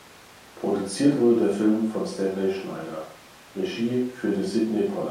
Produziert wurde der Film von Stanley Schneider, Regie führte Sydney Pollack.